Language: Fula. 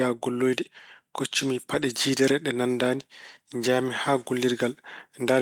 yaha golloyde. Koccumi paɗe jiidere ɗe nanndaani. Njahmi haa gollirgal. Ndaarmi